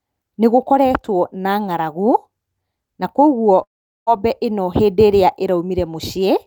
nĩ gũkoretwo na ng'aragu, na kũguo ng'ombe ĩno hĩndĩ ĩrĩa ĩraumire mũciĩ